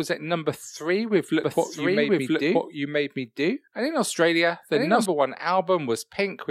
was at number three with Look What You Made Me Do and in Australia, the number one album was Pink